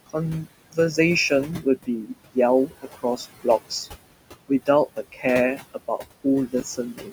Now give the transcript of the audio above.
conversations would be yelled across blocks without a care about who listened in